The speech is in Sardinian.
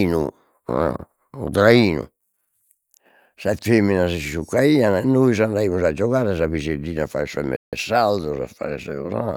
e su trainu, sas feminas isciuccaian, noi andaimus a giogare, sa piseddina a fagher sos messalzos a fagher sos 'odales